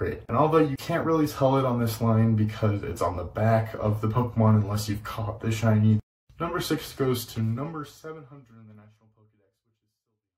great. And although you can't really tell it on this line because it's on the back of the Pokemon unless you've caught the shiny, number 6 goes to number 700 in the National Pokedex, which is Sylveon.